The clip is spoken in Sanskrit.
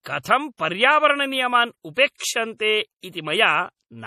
कथं पर्यावरणनियमान् उपेक्षन्ते इति मया